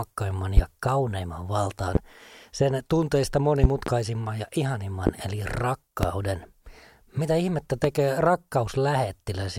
voimakkaimman ja kauneimman valtaan, sen tunteista monimutkaisimman ja ihanimman eli rakkauden. Mitä ihmettä tekee rakkauslähettiläs